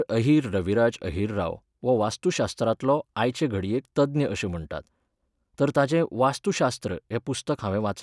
अहिर रविराज अहिरराव हो वास्तुशास्त्रांतलो आयचे घडयेक तज्ञ अशें म्हणटात. तर ताचें वास्तूशास्त्र हें पुस्तक हांवें वाचलां.